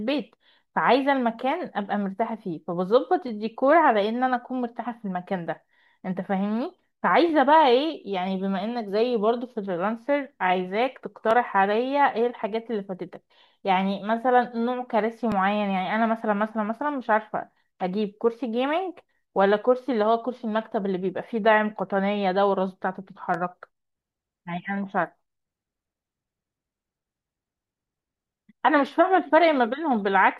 البيت فعايزه المكان ابقى مرتاحه فيه فبظبط الديكور على ان انا اكون مرتاحه في المكان ده انت فاهمني فعايزه بقى ايه يعني بما انك زيي برضو فريلانسر عايزاك تقترح عليا ايه الحاجات اللي فاتتك يعني مثلا نوع كراسي معين يعني انا مثلا مثلا مثلا مش عارفه اجيب كرسي جيمنج ولا كرسي اللي هو كرسي المكتب اللي بيبقى فيه داعم قطنية ده والراس بتاعته بتتحرك يعني انا مش عارفة انا مش فاهمة الفرق ما بينهم بالعكس